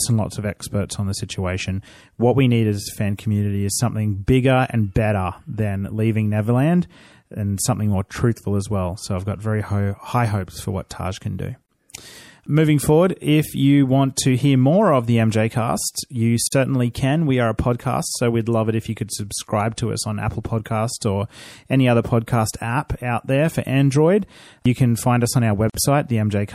and lots of experts on the situation. What we need as fan community is something bigger and better than leaving Neverland and something more truthful as well. So I've got very ho- high hopes for what Taj can do. Moving forward, if you want to hear more of the MJ Cast, you certainly can. We are a podcast, so we'd love it if you could subscribe to us on Apple Podcast or any other podcast app out there for Android. You can find us on our website,